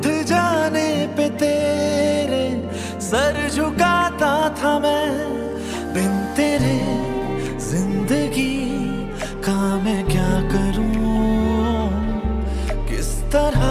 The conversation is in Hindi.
जाने पे तेरे सर झुकाता था मैं बिन तेरे जिंदगी का मैं क्या करूं किस तरह